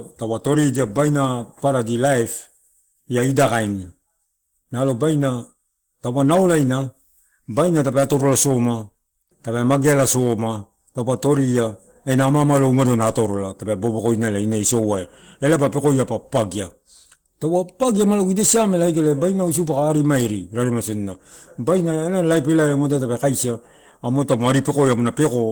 babaina adi laip ta ida kaini na baina taupe naolaina, baina tape atorola soma, ta mageala soma, taupa toria, ena ama amalo na atorola paka bobokoina, isou i paka bobokoina taupe papagi ma ida somale aikala ma bainau isi paka ari mamairi ela, baina ela arulana ida paupa kaisi a matampa ari pekoe